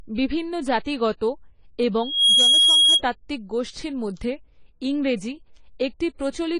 বিভিন্ন জাতিগত এবং জনসংখ্যাতাত্ত্বিক গোষ্ঠীর মধ্যে ইংরেজি একটি প্রচলিত